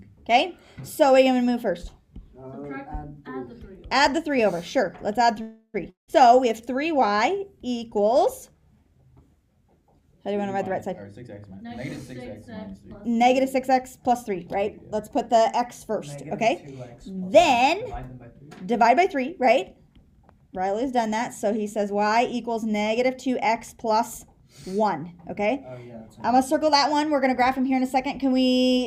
Okay, so we're going to move first. add, the three. add the 3 over, sure. Let's add 3. So we have 3y equals, how do you want to write the right side? Or 6x minus, negative 6x, 6x minus 3. Negative 6x plus 3, right? Let's put the x first, okay? Then divide by 3, right? Riley's done that. So he says y equals negative 2x plus 1, okay? Oh, yeah, right. I'm going to circle that one. We're going to graph him here in a second. Can we